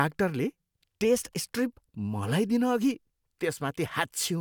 डाक्टरले test strip मलाई दिनअघि त्यसमाथि हाच्छिउँ